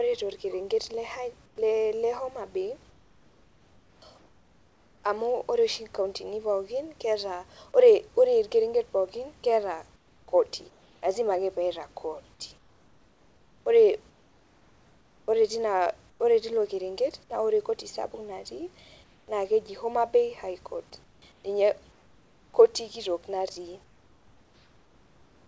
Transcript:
Ore torkerenket le homabay amu ore oshi nkauntini pookin keeta ore orkerenket pookin keeta koti, ore tina tilo kerenket na keeta koti natii nakeji homabay high court koti kitok natii.